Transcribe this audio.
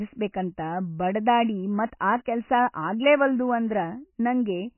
ಸಾಧಸ್ಬೇಕಂತ ಬಡದಾಡಿ ಮತ್ ಆ ಕೆಲ್ಸ ಆಗ್ಲೇವಲ್ದು ಅಂದ್ರ ನಂಗ್